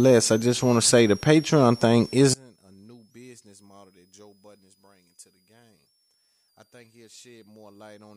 I just want to say the Patreon thing isn't a new business model that Joe Budden is bringing to the game. I think he'll shed more light on